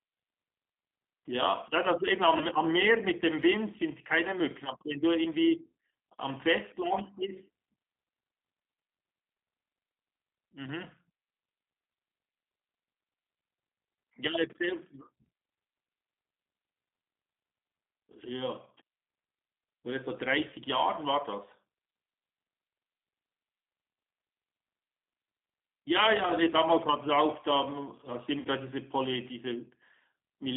Ja, ja, das, also eben am, am Meer mit dem Wind sind keine Mücken. Aber wenn du irgendwie am Festland bist, mhm. Ja, erzähl, ja, vor etwa 30 Jahren war das. Ja, ja, nee, damals hat auch da, hast du immer da diese Poly, diese